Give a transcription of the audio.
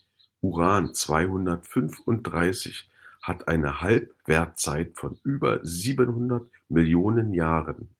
Uran-zweihundertfünfunddreißig hat eine Halbwertszeit von über siebenhundert Millionen Jahren.